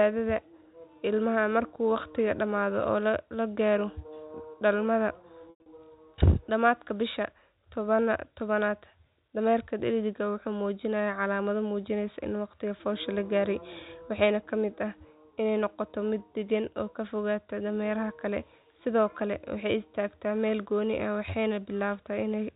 badbaadada ilmaha markuu waqtigu dhamaado oo la gaaro dhammaadka bisha tobnaad dameerka dhedig waxay muujinaysaa calaamado muujinaya in waqtiga foosha la gaaray waxaana ka mid ah inay noqoto mid degan oo ka fogaata dameeraha kale sidoo kale waxay istaagtaa meel gooni ah waxayna bilaabtaa inay